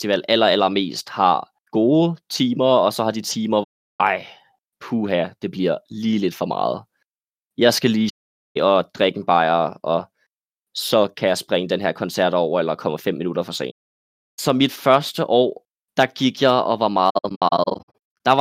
aller, allermest, har gode timer, og så har de timer, ej, puha, det bliver lige lidt for meget. Jeg skal lige af og drikke en bajer, og så kan jeg springe den her koncert over, eller kommer fem minutter for sent. Så mit første år, der gik jeg og var meget, meget... Der